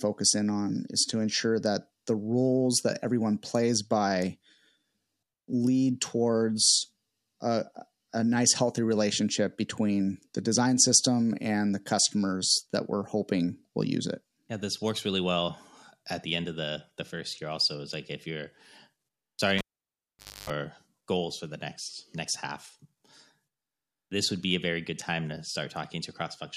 focus in on is to ensure that the rules that everyone plays by lead towards a, a nice healthy relationship between the design system and the customers that we're hoping will use it. Yeah, this works really well at the end of the the first year. Also, is like if you're starting for goals for the next next half, this would be a very good time to start talking to cross functional